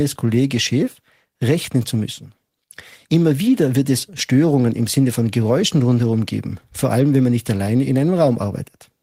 Kollege, Chef, rechnen zu müssen. Immer wieder wird es Störungen im Sinne von Geräuschen rundherum geben, vor allem wenn man nicht alleine in einem Raum arbeitet.